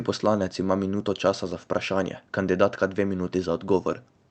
poslanec ima minuto časa za vprašanje, kandidatka dve minuti za odgovor.